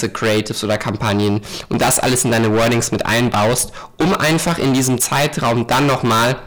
Creatives oder Kampagnen und das alles in deine Wordings mit einbaust, um einfach in diesem Zeitraum dann nochmal